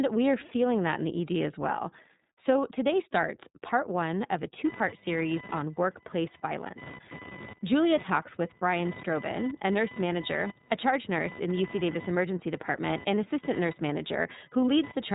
we are feeling that in the ED as well. So today starts part one of a two part series on workplace violence. Julia talks with Brian Strobin, a nurse manager, a charge nurse in the UC Davis Emergency Department, and assistant nurse manager who leads the